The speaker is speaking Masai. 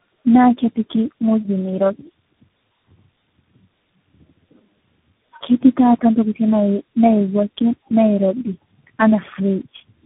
naa kepikii ng'oji neirobii. Ketii taata ntokitin naiyewuaki nairobii ana fridge,